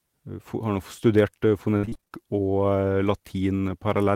fo Har nå f studert fonetikk og latin parallelt,